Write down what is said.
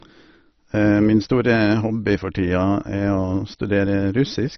Min store hobby for tida er å studere russisk.